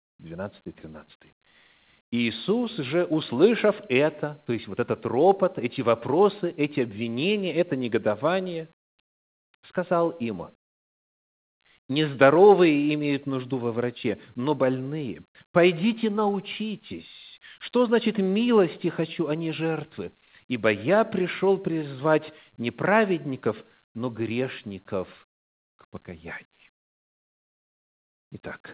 12 и 13. Иисус же, услышав это, то есть вот этот ропот, эти вопросы, эти обвинения, это негодование, сказал им, Нездоровые имеют нужду во враче, но больные. Пойдите научитесь. Что значит милости хочу, а не жертвы? Ибо я пришел призвать не праведников, но грешников к покаянию. Итак,